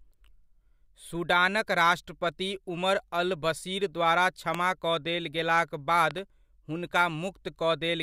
सूडानक राष्ट्रपति Omar al Bashir द्वारा क्षमा कऽ देल गेलाक बाद हुनका मुक्त कऽ देल